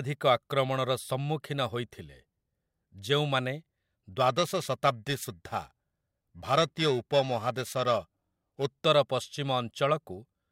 ଆକ୍ରମଣର ସମ୍ମୁଖୀନ ହୋଇଥିଲେ, ଯେଉଁମାନେ ଦ୍ୱାଦଶ ଶତାବ୍ଦୀ ସୁଦ୍ଧା ଭାରତୀୟ ଉପମହାଦେଶର ଉତ୍ତରପଶ୍ଚିମ ଅଞ୍ଚଳକୁ